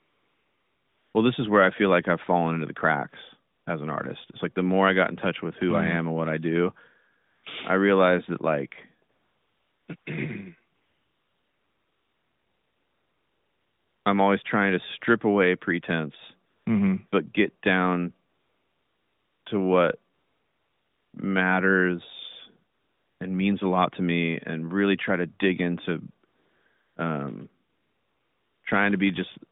well this is where i feel like i've fallen into the cracks as an artist it's like the more i got in touch with who mm. i am and what i do i realized that like I'm always trying to strip away pretense, mm-hmm. but get down to what matters and means a lot to me, and really try to dig into um, trying to be just